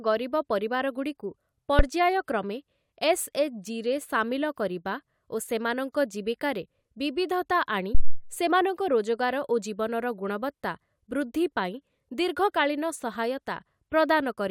ଗରିବ ପରିବାରଗୁଡ଼ିକୁ ପର୍ଯ୍ୟାୟକ୍ରମେ ଏସ୍‌.ଏଚ୍‌.ଜି.ରେ ସାମିଲ କରିବା ଓ ସେମାନଙ୍କ ଜୀବିକାରେ ବିବିଧତା ଆଣି ସେମାନଙ୍କ ରୋଜଗାର ଓ ଜୀବନର ଗୁଣବତ୍ତା ବୃଦ୍ଧି ପାଇଁ ଦୀର୍ଘକାଳୀନ ସହାୟତା ପ୍ରଦାନ